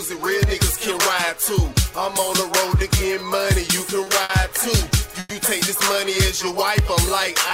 music real niggas can ride too. I'm on the road to get money, you can ride too take this money as your wife, I'm like,